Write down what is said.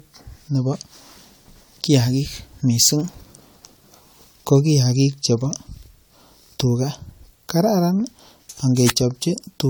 nebo kiagik missing ko kiagik chebo tuga kararan angechobchi